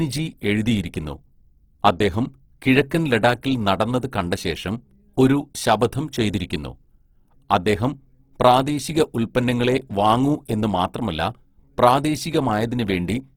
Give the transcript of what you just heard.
എഴുതിയിരിക്കുന്നു അദ്ദേഹം കിഴക്കന്‍ ലഡാക്കില്‍ നടന്നത് കണ്ടശേഷം ഒരു ശപഥം ചെയ്തിരിക്കുന്നു അദ്ദേഹം പ്രാദേശിക ഉത്പന്നങ്ങളേ വാങ്ങൂ എന്നു മാത്രമല്ല പ്രാദേശികമായതിനുവേണ്ടി